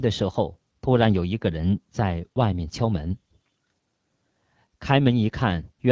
的时候，突然有一个人在外面敲门。开门一看，原